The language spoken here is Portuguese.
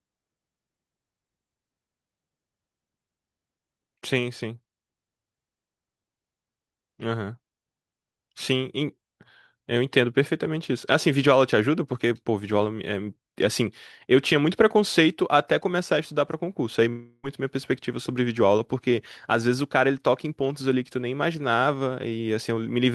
Sim, sim. Aham. Sim, in- Eu entendo perfeitamente isso. Assim, videoaula te ajuda? Porque, pô, videoaula, me- é, é, assim, eu tinha muito preconceito até começar a estudar para concurso. Aí muito minha perspectiva sobre videoaula, porque às vezes o cara ele toca em pontos ali que tu nem imaginava. E, assim, eu me livrei